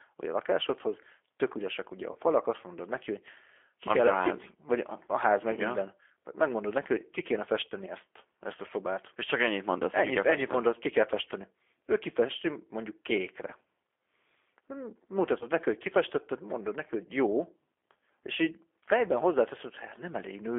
vagy a lakásodhoz, tök üresek ugye a falak, azt mondod neki, hogy ki kell, a ház. Ki, vagy a, a ház, meg igen. minden. Megmondod neki, hogy ki kéne festeni ezt, ezt a szobát. És csak ennyit mondasz, ennyit, ki kell ennyit mondasz, ki kell festeni. Ő kifesti mondjuk kékre mutatod neki, hogy kifestetted, mondod neki, hogy jó, és így fejben hozzáteszed, hogy hát nem elég